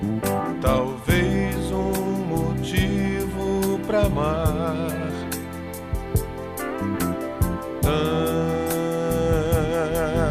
talvez um motivo para amar. Tão